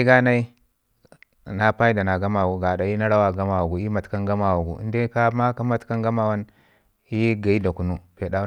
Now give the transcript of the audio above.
ga nai na paida na gamawau gaɗa iyu na rawau a gamawa gu iyu matkam gamawa gu ka maka matkam- gamawa nin iyu ke gayi da kunu, bee mi wara